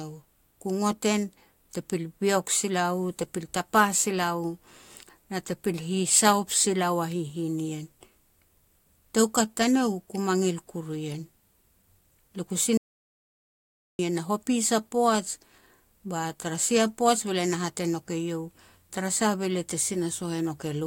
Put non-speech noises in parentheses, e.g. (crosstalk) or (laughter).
Ku ngot en te pil bieok sila u, te pil tapa sila u, (noise) na te pil hisoap sila ua hihin nien. Toukat tanou, ku mangil kuru en. Lia ku sinasoh nien a hopis a poaj, ba tara sia poaj be lia na hat e iau. Tarasah be lia te sinasoh e nouk